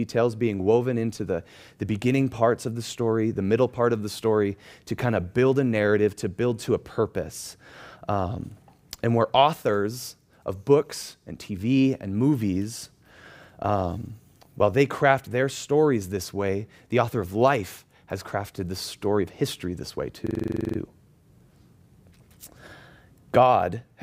details being woven into the, the beginning parts of the story, the middle part of the story, to kind of build a narrative, to build to a purpose. Um, and where authors of books and TV and movies. Um, while they craft their stories this way, the author of life has crafted the story of history this way too. God